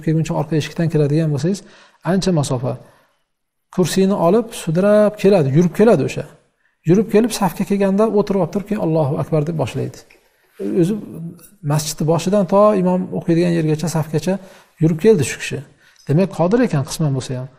kelguncha orqa eshikdan kiradigan bo'lsangiz ancha masofa kursini olib sudrab keladi yurib keladi o'sha yurib kelib safga kelganda o'tirib olib turib keyin allohu akbar deb boshlaydi o'zi masjidni boshidan to imom o'qiydigan yergacha safgacha yurib keldi shu kishi demak qodir ekan qisman bo'lsa ham